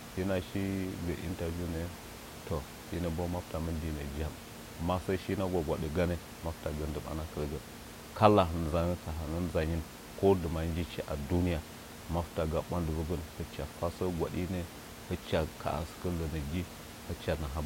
hinəshi gə interview nə'ə toh hinəbo malta mɨndinə jam masəshinə gwagwadə ganə matta gə'ə ndɨban kala nzangə ka hanə nzanyin kodɨma njichi asɨkə duniya mafta gə'ə a bwandaɨvə gən hɨcha fa səə gwadinə hɨcha ka'a a sɨkə lənəgi hɨcha naha